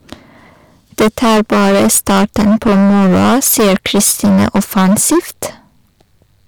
- Dette er bare starten på moroa, sier Kristine offensivt.